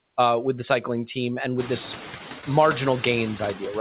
uh, with the cycling team and with this marginal gains idea,